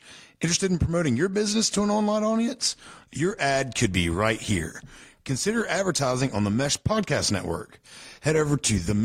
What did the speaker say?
Interested in promoting your business to an online audience? Your ad could be right here. Consider advertising on the Mesh Podcast Network. Head over to